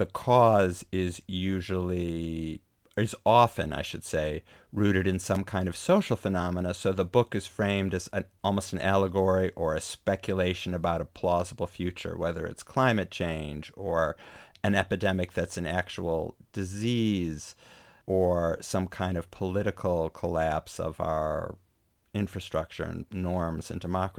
cause is usually is often, I should say, rooted in some kind of social phenomena. So the book is framed as an, almost an allegory or a speculation about a plausible future, whether it's climate change or an epidemic that's an actual disease or some kind of political collapse of our infrastructure and norms and democracy.